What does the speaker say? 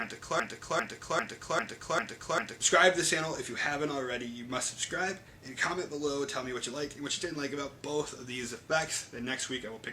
Clarke Subscribe to this channel if you haven't already. You must subscribe and comment below. Tell me what you liked and what you didn't like about both of these effects. Then next week I will pick